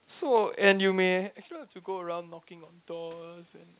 so and you may actually have to go around knocking on doors and